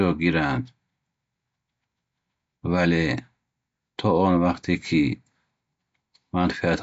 гиранд. Вале, то он вақте, ки манфиатҳо